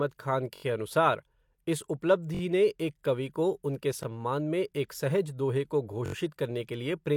खान के अनुसार, इस उपलब्धि ने एक कवि को उनके सम्मान में एक सहज दोहे को घोषित करने के लिए